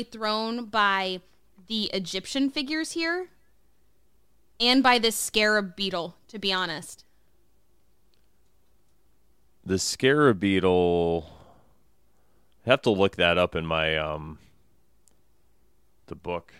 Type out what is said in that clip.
thrown by the Egyptian figures here and by this scarab beetle, to be honest. The scarab beetle I have to look that up in my um the book,